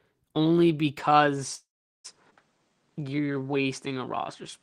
only because you're wasting a roster spot. And